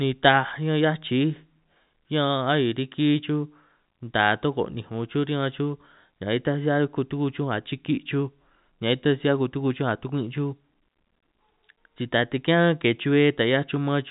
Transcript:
ni taaj ñan 'hiaj chij ñan a'i riki chuj ta toko ninj ñun chuj riñan chuj nitaj si 'hiaj si kutuku chuj nga chiki chuj, a nita si 'hia kutuku chuj nga tukwin' chuj si ta tikán ke chubbe taj 'hiaj chuj maan